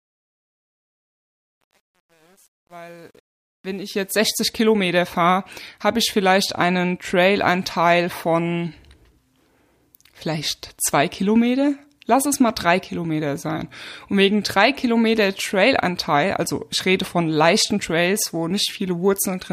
Bike für so eine Tour geeigneter ist, weil wenn ich jetzt 60 Kilometer fahre, habe ich vielleicht einen Trailanteil von vielleicht zwei Kilometer, Lass es mal drei Kilometer sein. Und wegen drei Kilometer Trailanteil, also ich rede von leichten Trails, wo nicht viele Wurzeln drin